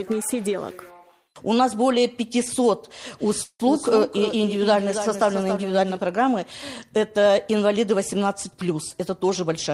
сиделок. У нас более 500 услуг э, и индивидуально, составлены индивидуальные программы. Это инвалиды 18+. Это тоже большая